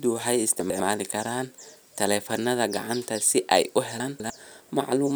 waxay isticmaali karaan taleefannada gacanta si ay u helaan macluumaadka